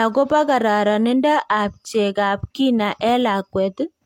akobo kararaninda ab chekab kina en lakwet?